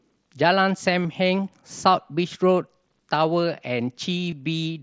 Jalan Sam Heng South Beaches Road Tower and Chin Bee